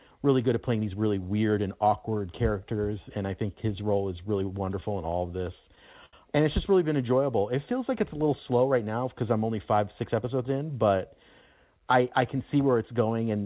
really good at playing these really weird and awkward characters, and I think his role is really wonderful in all of this and it's just really been enjoyable. It feels like it's a little slow right now because I'm only five, six episodes in, but I I can see where it's going, and